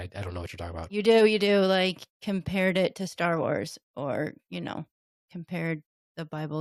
I, I don't know what you're talking about. You do, you do. Like compared it to Star Wars, or you know, compared the Bible